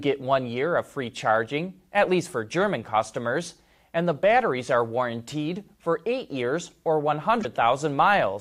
get one year of free charging, at least for German customers, and the batteries are warranted for 8 years or 100,000 miles.